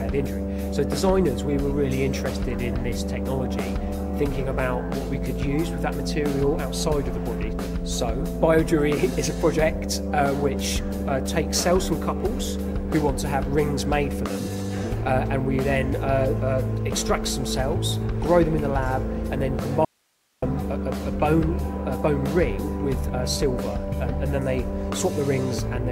repair the injury. So designers, we were really interested in this technology, thinking about what we could use with that material outside of the body. So, Biojewellery is a project uh, which uh, takes cells from couples who want to have rings made for them, uh, and we then uh, uh, extract some cells, grow them in the lab, and then combine um, a, a, bone a bone ring with uh, silver, and, and then they swap the rings, and